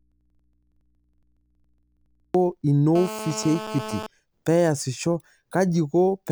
iko ino ofisi e equity peyasisho kaji iko